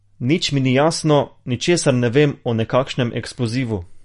Nič mi ni jasno, ničesar ne vem o nekakšnem eksplozivu.